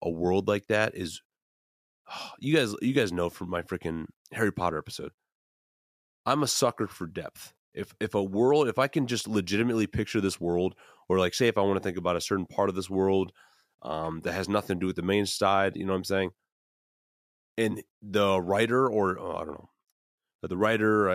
a world like that is you guys you guys know from my freaking Harry Potter episode. I'm a sucker for depth. If if a world if I can just legitimately picture this world or like say if I want to think about a certain part of this world um, that has nothing to do with the main side, you know what I'm saying? And the writer or oh, I don't know the writer